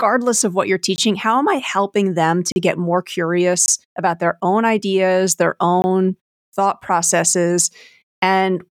regardless of what you're teaching? How am I helping them to get more curious about their own ideas, their own thought processes? And